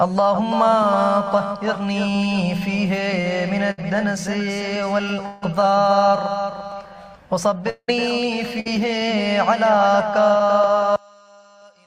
اللہم طہرنی فیہ من الدنس والاقدار وصبرنی فیہ علا کائنات الاقدار وصبرنی فیہ علا